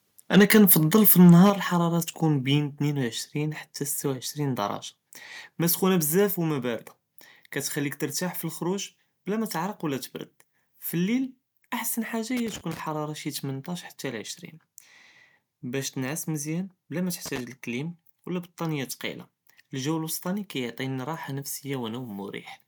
אנא כנפדל פלאנהאר אלחַרָארה תְּכוּן בּין תְנַין וְעֻשְרִין חַתּא לְסִתָּה וְעֶשְרִין דַרַגָּה, מאסְחוּנָה בּזַף ומַא בַּארְדָה, כתְחַלִּיק תִּרְתַח פלאחְרוּג בּלָא מא תַּעְרַק וְלָא תִּבְּרַד, פלאלּיל אַחְסַן חַאגָה הִיָּה תְּכוּן אלחַרָארה שִי תִמְנְטַאש חַתּא לעִשְרִין, בַּאש תִּנְעַס מזְיַאן בּלָא מַתְחְתָּאגּ לְקְלִים וְלָא בְּטַאנִיָה תְקִילָה, אלג׳וּ אִלְוְסְטַאנִי כִּיַעְטִינִי רַאחַה נַפְסִיָּה וְנוּם מְרִיחּ.